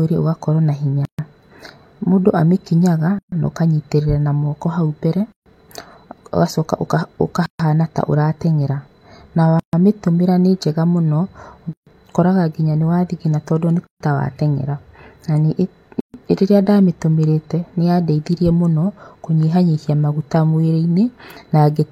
mwĩrĩ ũgakorwo na hinya. Mũndũ amĩkinyaga na ũkanyitĩrĩra na moko hau mbere, ũgacoka ũkahana ta ũrateng'era. Na wa mĩtũmĩra nĩ njega mũno, ũkoraga nginya nĩ wathigina tondũ nĩ ta wateng'era. Na nĩ ĩ, rĩrĩa ndamĩtũmĩrĩte, nĩ yandeithirie mũno kũnyiha nyihia maguta mwĩrĩ-inĩ, na